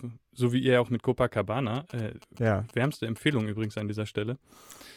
so wie ihr auch mit Copacabana, äh, ja. wärmste Empfehlung übrigens an dieser Stelle.